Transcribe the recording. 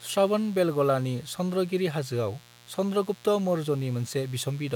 श्रवणबेलग'लानि चंद्रगिरि हाजोआव चंद्रगुप्त मौर्यनि मोनसे बिसम्बि